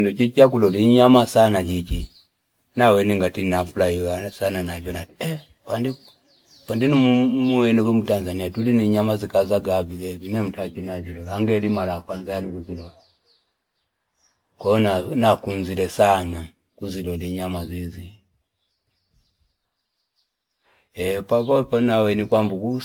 chichi chakulota inyama chichi naweni ngati nafulahiwa nazyo nati fuandinu mutanzania kwene tulini inyama zikazagaa vikwene vii nemwi nta chili nazilota ange ali mara ya kwanza yane kuzilola kwahiyo nakunzile sana kuzilola inyama zizyo eepapo pano naweni kusajili